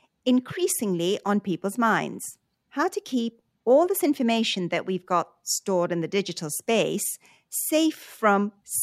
increasingly on people's minds how to keep all this information that we've got stored in the digital space safe from